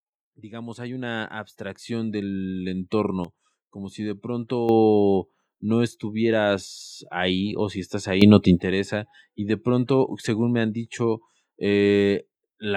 digamos, hay una abstracción del entorno, como si de pronto no estuvieras ahí o si estás ahí no te interesa y de pronto, según me han dicho, eh, la